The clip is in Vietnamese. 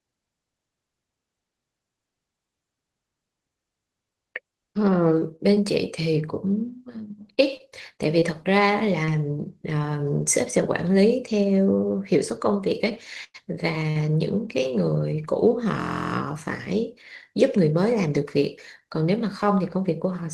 Ờ, bên chị thì cũng ờ, ít tại vì thật ra là ờ, sếp sẽ quản lý theo hiệu suất công việc ấy và những cái người cũ họ phải giúp người mới làm được việc còn nếu mà không thì công việc của họ